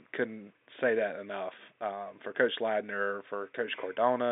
couldn't say that enough um, for Coach Ladner, for Coach Cardona